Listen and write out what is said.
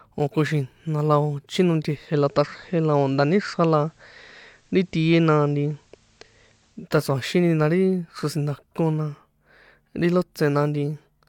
o̱ koxi̱jna, la o̱ chino nte̱je̱ la taxrje, la o̱ nda̱nixra, la ri tie na nti ṭatsua̱xini na ri xro̱sinda̱kon, na ri lotse̱n na, nti